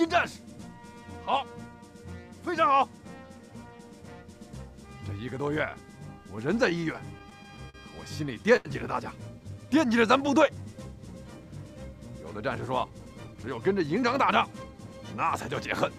战士，好，非常好。这一个多月，我人在医院，我心里惦记着大家，惦记着咱部队。有的战士说，只有跟着营长打仗，那才叫解恨；